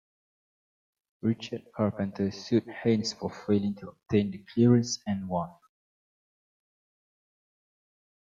Richard Carpenter sued Haynes for failing to obtain the clearances and won.